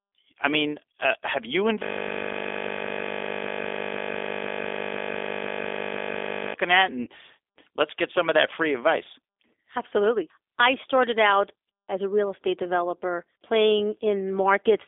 I mean, uh, have you invested looking at? And let's get some of that free advice. Absolutely. I started out as a real estate developer, playing in markets